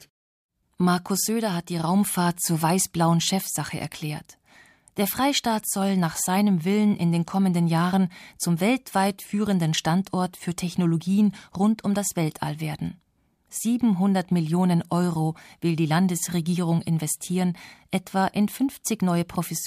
Markus Söder hat die Raumfahrt zur weiß-blauen Chefsache erklärt. Der Freistaat soll nach seinem Willen in den kommenden Jahren zum weltweit führenden Standort für Technologien rund um das Weltall werden. 700 Millionen Euro will die Landesregierung investieren, etwa in 50 neue Professuren